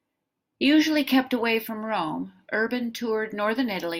Usually kept away from Rome, Urban toured northern Italy